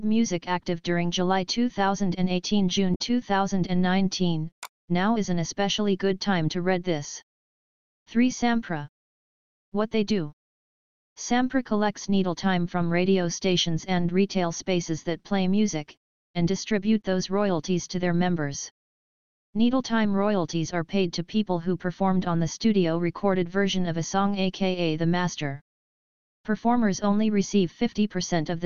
music active during July 2018 June 2019, now is an especially good time to read this. 3. Sampra. What they do. Sampra collects needle time from radio stations and retail spaces that play music, and distribute those royalties to their members. Needle time royalties are paid to people who performed on the studio recorded version of a song aka the master. Performers only receive 50% of the